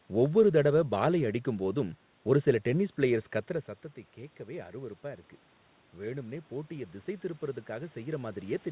ஒவ்வொரு தடவ பாலை அடிக்கும்போதும் ஒரு சில டென்னிஸ் பிளேயர்ஸ் கத்தற சத்தத்தை கேக்கவே அருவருப்பா இருக்கு, வேணும்னே போட்டிய திசை திருப்புறதுக்காக செய்யுற மாதிரியே தெரியுது.